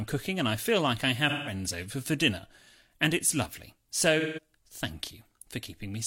cooking and I feel like I have friends over for dinner. And it's lovely. So thank you for keeping me